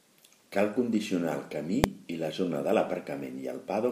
Cal condicionar el camí i la zona de l'aparcament i el pàdoc